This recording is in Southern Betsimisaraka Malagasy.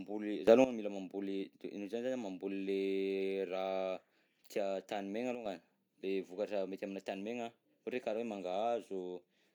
zaho loha mila mamboly, noho izany mila mamboly le raha tia tany maigna alongany, de vokatra mety aminà tany maigna ohatra hoe karaha hoe mangahazo,